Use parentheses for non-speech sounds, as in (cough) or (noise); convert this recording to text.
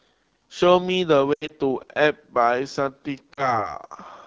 show me the way to By (noise) Santika